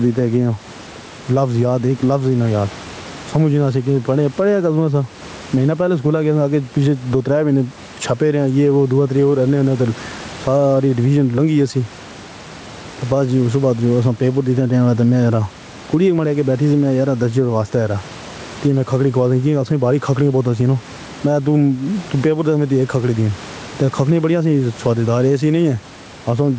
دیتے کیا۔ لفظ یاد ایک لفظ نہیں یاد سمجھ۔ نہیں پڑھے پڑھے قسم سے مہینہ پہلے سکول کے آگے پیچھے دو تین چھپے رہے۔ یہ وہ دو تین اور دیگر ساری ڈویژن لگی اسی تو بس جی اس کے بعد جو پیپر دیتے ہیں میں جاتا کڑیا کے بیٹھی تھی۔ میں زیادہ دس جوڑواں بچتا رہا۔ تین کھکری کھا لی کیونکہ باری کھکری بہت سینو میں تم۔ تم پیپر میں ایک کھکری دن تو کھکری بھیا سی سوادِشٹ تھا۔ ایسی نہیں ہے